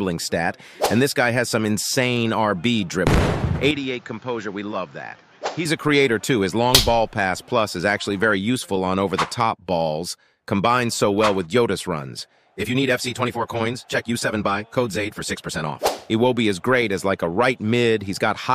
stat, and this guy has some insane RB dribbling. 88 composure, we love that. He's a creator too. His long ball pass plus is actually very useful on over-the-top balls, combined so well with Jota's runs. If you need FC24 coins, check U7BUY, code Zade for 6% off. Iwobi is great as like a right mid. He's got high,